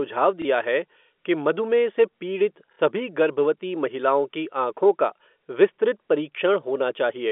सुझाव दिया है कि मधुमेह से पीड़ित सभी गर्भवती महिलाओं की आँखों का विस्तृत परीक्षण होना चाहिए।